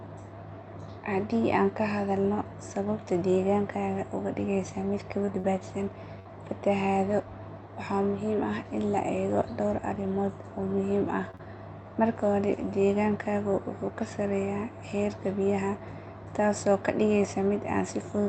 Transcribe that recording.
Haddii aan ka hadalno sababta deegaankaaga uga dhigaysa mid ka badbaadsan fatahaado, waxaa muhiim ah in la eego dhowr arrimood oo muhiim ah. Marka hore, deegaankaagu wuxuu ka sarreeyaa heerka biyaha, taasoo ka dhigaysa mid aan si fudud